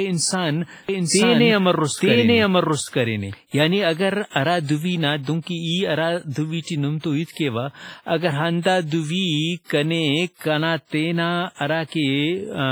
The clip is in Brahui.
بھئی انسان تینے امر رُست کرینے۔ یعنی اگر ہرا دُوی نا دُنکہ ای ہرا دُوی ٹی نم تو ہیت کیوہ اگر ہندا دُوی کنے کنا تینا ہراکہ